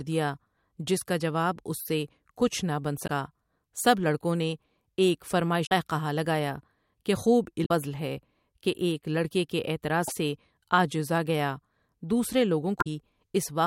دیا جس کا جواب اس سے کچھ نہ بن سکا سب لڑکوں نے ایک فرمائشی قہقہہ لگا یا کہ خوب علم فضل ہے کہ ایک لڑکے کے اعتراض سے عاجز آ گیا دوسرے لوگوں بھی اس